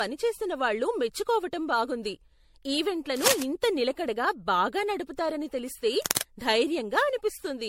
పనిచేసిన వాళ్ళు మెచ్చుకోవటం బాగుంది. ఈవెంట్లను ఇంత నిలకడగా బాగా నడపుతారని తెలిస్తే ధైర్యంగా అనిపిస్తుంది.